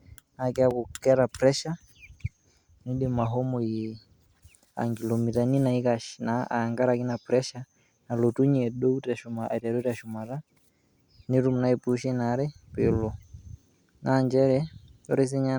naake eeku keeta pressure, niidim ashomoyie a nkilomitani naikash a tenkaraki ina pressure nalotunye aduo teshuma aiteru te shumata , netum naa aipusha ina are pee elo. Naa njere ore siinye